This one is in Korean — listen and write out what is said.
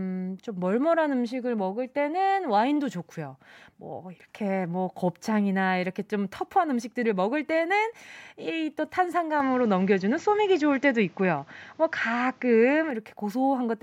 음, 좀 멀멀한 음식을 먹을 때는 와인도 좋고요. 뭐 이렇게 뭐 곱창이나 이렇게 좀 터프한 음식들을 먹을 때는 이 또 탄산감으로 넘겨주는 소맥이 좋을 때도 있고요. 뭐 가끔 이렇게 고소한 거